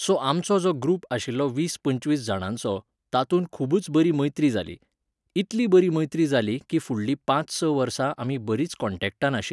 So आमचो जो group आशिल्लो वीस पंचवीस जाणांचो, तातूंत खुबच बरी मैत्री जाली. इतली बरी मैत्री जाली की फुडलीं पांच स वर्सां आमी बरींच कॉन्टेक्टान